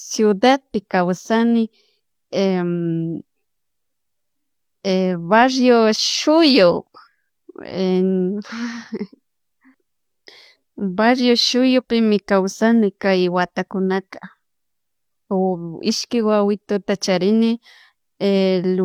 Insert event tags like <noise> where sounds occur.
ciudadpi kausani <hesitation> barrio Shuyo <hesitation> barrio shuyupi kawasani kay watakunaka, ishki wawituta charini